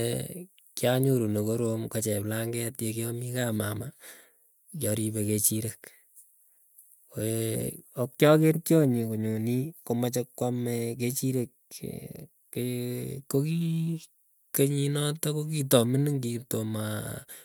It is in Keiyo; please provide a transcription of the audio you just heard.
nekianyoru nekorom ko cheplanget yakiamii kamama kiaribe kechirek. Akiager tionyi konyonii komeche kwamee kechirek kokii, kenyinotok kokitaming kitomaa